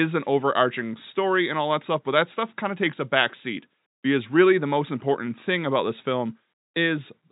an overarching story and all that stuff, but that stuff kind of takes a back seat because really the most important thing about this film is